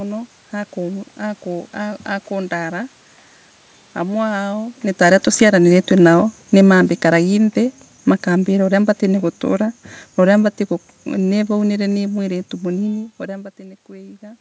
muno aku akundara amwe ao nitaaria tusiaraniritue vamwe nao nimambikaragi thi makambira uria vatiriri gutura. uria vatii ku ni vau niri ni mwiritu munini uria vati kwiiga